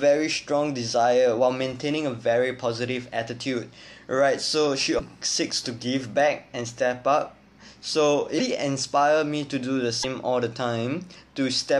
very strong desire while maintaining a very positive attitude. Right, so she seeks to give back and step up so it really inspire me to do the same all the time to step